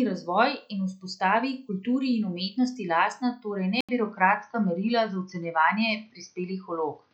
razvoj in vzpostavi kulturi in umetnosti lastna, torej ne birokratska merila za ocenjevanje prispelih vlog.